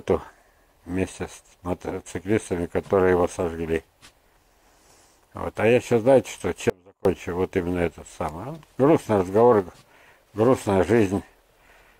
лету вместе с мотоциклистами, которые его сожгли. Вот. А я сейчас, знаете, что, чем закончу вот именно этот самый. Ну, грустный разговор, грустная жизнь.